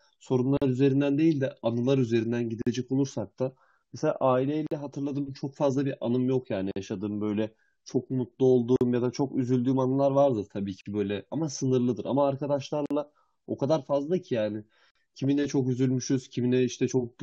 sorunlar üzerinden değil de anılar üzerinden gidecek olursak da mesela aileyle hatırladığım çok fazla bir anım yok yani yaşadığım böyle çok mutlu olduğum ya da çok üzüldüğüm anılar vardır tabii ki böyle ama sınırlıdır. Ama arkadaşlarla o kadar fazla ki yani kimine çok üzülmüşüz, kimine işte çok